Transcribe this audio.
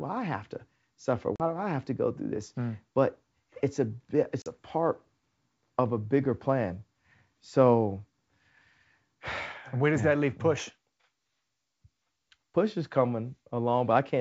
I have to suffer? Why do I have to go through this? Mm. But it's a bit, it's part of a bigger plan. So where does that leave push? Push is coming along, but I can't